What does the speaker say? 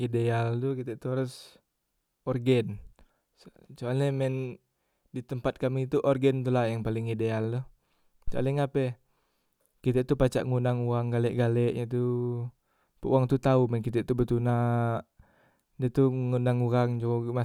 ideal tu kite tu haros orgen, soal e men di tempat kami tu orgen tu la yang paleng ideal tu, soalnye ngape kite tu pacak ngundang uwang galek- galek e tu, pok wang tu tau men kite tu betunak, dah tu ngundang uwang jugo